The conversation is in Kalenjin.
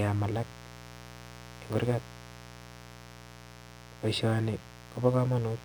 akeam alak eng' kurkat, boishoni kobokomonut.